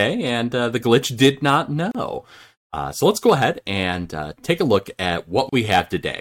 and uh, the glitch did not know. Uh, so let's go ahead and uh, take a look at what we have today.